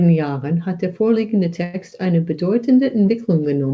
Jahren hat der vorliegende Text eine bedeutende Entwicklung genommen.